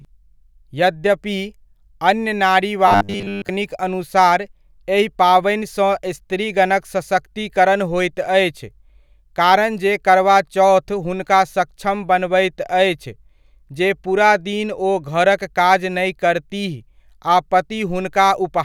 यद्यपि, अन्य नारीवादी लोकनिक अनुसार एहि पाबनिसँ स्त्रीगणक सशक्तिकरण होइत अछि, कारण जे करवा चौथ हुनका सक्षम बनबैत अछि जे पूरा दिन ओ घरक काज नहि करतीह आ पति हुनका